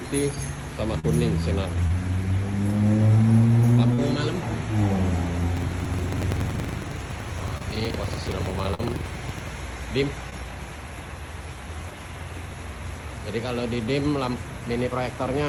putih sama kuning sinar. ini posisi lampu malam dim jadi kalau di dim lamp, mini proyektornya